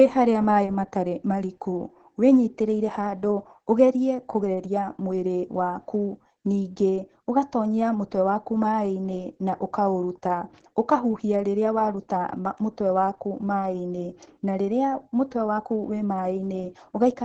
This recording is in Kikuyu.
harĩa maĩ matarĩ mariku wĩnyitĩrĩire handũ ũgerie kũreria mwĩrĩ waku. Ningĩ ũgatonyia mũtwe waku maĩ-inĩ na ũkaũruta, ũkahuhia rĩrĩa waruta mũtwe waku maĩinĩ na rĩrĩa mũtwe waku wĩ maĩ-ini ũgaikara